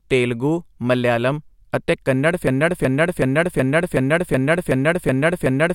ਤੇਲਗੂ, ਮਲਿਆਲਮ ਅਤੇ ਕੰਨੜ